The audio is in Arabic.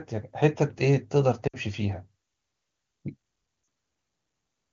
يعني حتة إيه تقدر تمشي فيها